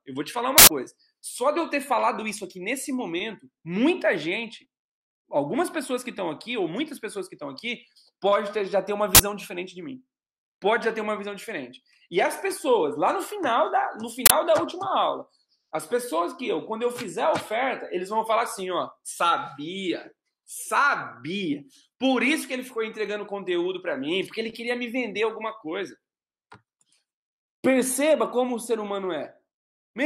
eu vou te falar uma coisa. Só de eu ter falado isso aqui nesse momento, muita gente, algumas pessoas que estão aqui, ou muitas pessoas que estão aqui, pode ter, já ter uma visão diferente de mim. Pode já ter uma visão diferente. E as pessoas, lá no final da, no final da última aula, as pessoas que eu, quando eu fizer a oferta, eles vão falar assim, ó, sabia, sabia. Por isso que ele ficou entregando conteúdo para mim, porque ele queria me vender alguma coisa. Perceba como o ser humano é.